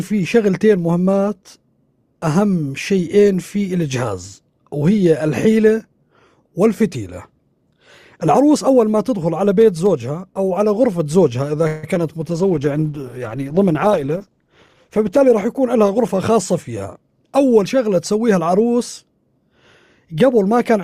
في شغلتين مهمات أهم شيئين في الجهاز وهي الحيلة والفتيلة العروس أول ما تدخل على بيت زوجها أو على غرفة زوجها إذا كانت متزوجة عند يعني ضمن عائلة فبالتالي راح يكون لها غرفة خاصة فيها أول شغلة تسويها العروس قبل ما كان